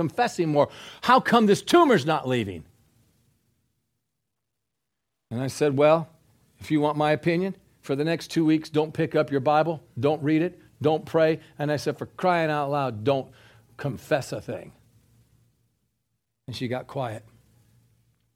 confessing more. How come this tumor's not leaving? And I said, Well, if you want my opinion, for the next two weeks, don't pick up your Bible, don't read it, don't pray. And I said, For crying out loud, don't confess a thing. And she got quiet.